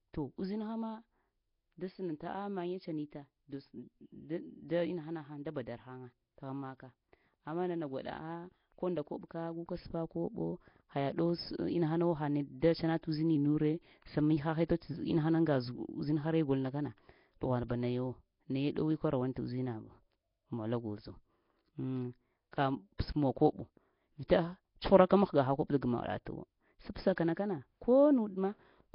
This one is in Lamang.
Tooh uzinhamma da snanta aah mayeŋge tsanita da da inaha mahan da badar har ta ghan maka amma nana gwaɗa aah ko a kobka guka spa koɓo ha-yad ɗow sə inahanawo ha neɗ da tsana t uzinure sa mihahe toh'ts inahana aŋga uznhare guilnakana ɗghunbnayawo naye ɗowee kwarawanta uzinamuwa la gwozo ŋ ka psmuwa koɓo vita tshraka mahga ha koɓo da-gamaɗatwo sabsa-kana ko nuɗ ma